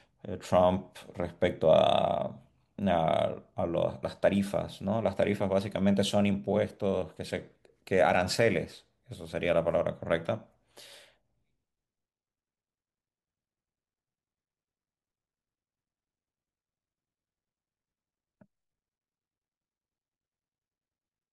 eh, Trump respecto a, a- a los- las tarifas, ¿no? Las tarifas básicamente son impuestos que se, que aranceles, eso sería la palabra correcta.